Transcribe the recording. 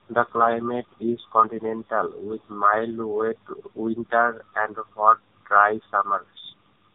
The climate is continental, with mild wet winters and hot dry summers.